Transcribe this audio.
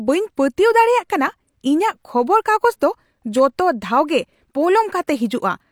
ᱵᱟᱹᱧ ᱯᱟᱹᱛᱭᱟᱹᱣ ᱫᱟᱲᱮᱭᱟᱜ ᱠᱟᱱᱟ ! ᱤᱧᱟᱹᱜ ᱠᱷᱚᱵᱚᱨ ᱠᱟᱜᱚᱡᱽᱫᱚ ᱡᱚᱛᱚ ᱫᱷᱟᱣᱜᱮ ᱯᱚᱞᱚᱢ ᱠᱟᱛᱮ ᱦᱤᱡᱩᱜᱼᱟ,